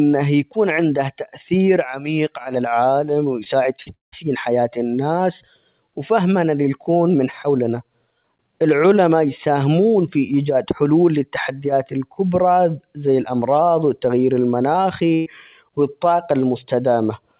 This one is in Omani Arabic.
إنه يكون عنده تأثير عميق على العالم ،ويساعد في تحسين حياة الناس ،وفهمنا للكون من حولنا ،العلماء يساهمون في إيجاد حلول للتحديات الكبرى زي الأمراض ،والتغيير المناخي، والطاقة المستدامة